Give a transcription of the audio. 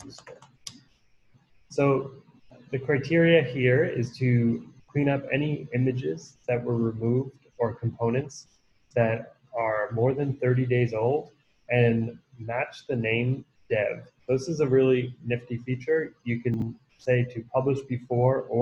useful. So the criteria here is to clean up any images that were removed or components that are more than 30 days old and match the name dev. this is a really nifty feature. You can say to publish before